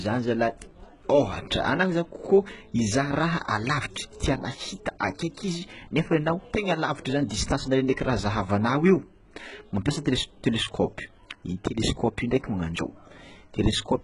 zany misy zany zala ôhatra anao zany koa hizaha raha alavitry tiànao hita akaiky nefa tena alavitra ndreky ny distance anao ndraiky raha zahavanao io mampiasa telesc- télescope io, télescope io ndraiky magnanzao télescope